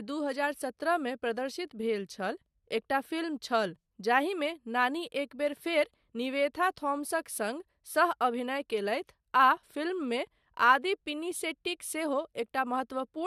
दू हजार सत्रह मे प्रदर्शित भेल छल, एकटा फिल्म छल जाहिमे नानी एक बेर फेर निवेथा थॉमसक सङ्ग सह अभिनय कयलथि आ फिल्ममे आदि पिनिसेट्टीक सेहो एकटा महत्वपूर्ण